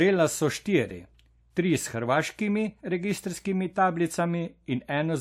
Zgorela so štiri, tri s hrvaškimi registrskimi tablicami in eno